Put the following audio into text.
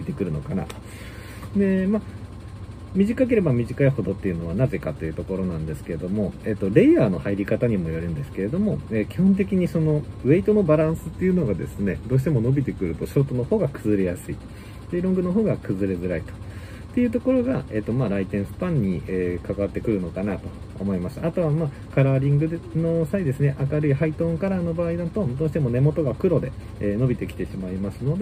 てくるのかなと。で、まあ、短ければ短いほどっていうのはなぜかというところなんですけれども、えっと、レイヤーの入り方にもよるんですけれども、え基本的にそのウェイトのバランスっていうのがですねどうしても伸びてくるとショートの方が崩れやすいでロングの方が崩れづらいとっていうところが、えっとまあ、来店スパンに、えー、関わってくるのかなと思います。あとは、まあ、カラーリングの際ですね明るいハイトーンカラーの場合だとどうしても根元が黒で、えー、伸びてきてしまいますの